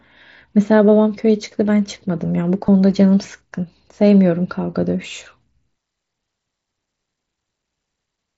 mesela babam köye çıktı ben çıkmadım. Yani bu konuda canım sıkkın. Sevmiyorum kavga dövüş.